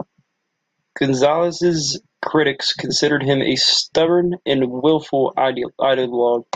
Gonzalez's critics considered him a stubborn and willful ideologue.